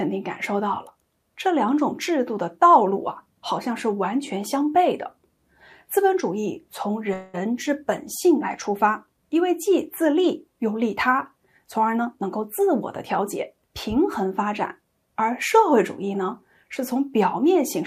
定感受到了这两种制度的道路啊，好像是完全相悖的。资本主义从人之本性来出发，因为既自利又利他，从而呢能够自我的调节、平衡发展；而社会主义呢，是从表面形